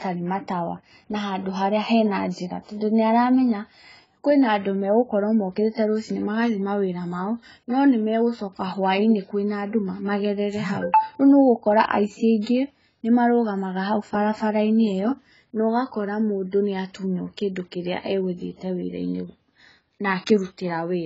hatarĩ matawa na handũ harĩa hena njĩra, tondũ nĩ aramenya kwĩna andũ me gũkorwo mokĩrĩte rũcinĩ magathiĩ mawĩra mao no nĩ megũcoka hwainĩ kwĩna nduma magerere hau, rĩu nĩ ũgũkora aici aingĩ nĩ marugamaga hau barabara-inĩ ĩyo na ũgakora mũndũ nĩ atunywo kĩndũ kĩrĩa egũthiĩte wĩra-inĩ na akĩrutĩra wĩra